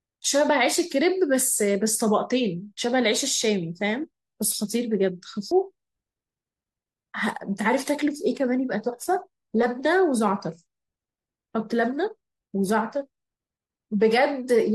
شبه عيش الكريب بس بس طبقتين شبه العيش الشامي فاهم بس خطير بجد خطير بحبه ه- انت عارف تاكله في ايه كمان يبقى تحفة لبنة وزعتر حط لبنة وزعتر بجد يا